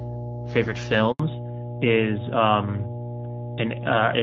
favorite films is um an uh